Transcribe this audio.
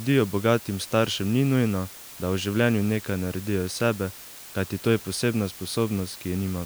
rodijo bogatim staršem, ni nujno, da v življenju nekaj naredijo iz sebe, kajti to je posebna sposobnost, ki je nima